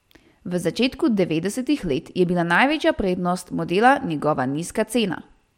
V začetku devedesetih let je bila največja prednost modela njegova nizka cena.